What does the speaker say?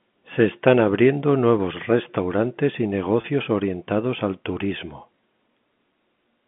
Se están abriendo nuevos restaurantes y negocios orientados al turismo.